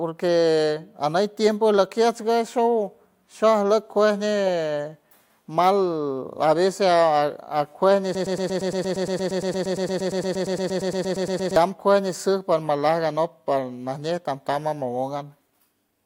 porque aney tiempo lakiech guey show shey ajleck kuej ñi mal a veces a- ajkuej nisuj apiyam kuej ñisuj parmalaj anok par najñe tamtam mamon an.